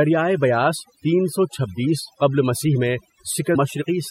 دریائے بیاس ۳۲۶ قبل مسیح میں سکندر مشرقی